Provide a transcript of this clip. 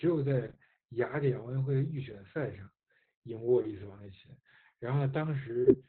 有在雅典奥运会的预选赛上赢过一次王励勤。然后当时